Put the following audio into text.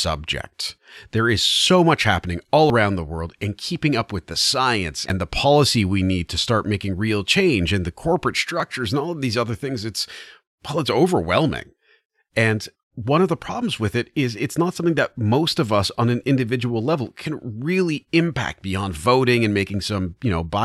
subject. There is so much happening all around the world, and keeping up with the science and the policy we need to start making real change and the corporate structures and all of these other things, it's, well, it's overwhelming. And one of the problems with it is it's not something that most of us on an individual level can really impact beyond voting and making some, you know, buying